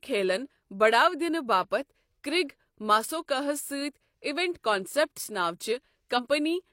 کھیلن بَڑاوٕ دِنہٕ باپتھ کرٛیگ ماسوکا ہس سٕتۍ اِویٚنٹ کانسیٚپٹس ناوٕچہِ کمپٔنی